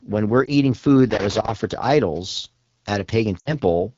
when we're eating food that is offered to idols at a pagan temple,